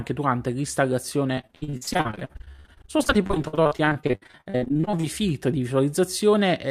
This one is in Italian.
anche durante l'installazione iniziale. Sono stati poi introdotti anche eh, nuovi filtri di visualizzazione